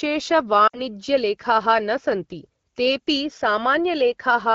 विशेषवाणिज्यलेखाः न सन्ति। तेपि सामान्यलेखाः